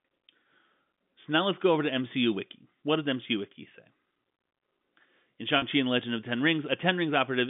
So now let's go over to MCU Wiki. What did MCU Wiki say? In Shang-Chi and Legend of Ten Rings, a Ten Rings operative